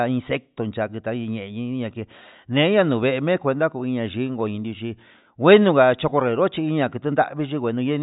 insecto chandika iye i iinña ke nela nuu veme'e kuenta ko kuña yinguo niichíngueno ga cho nredochí iña ndakandangui nuyee noyendinio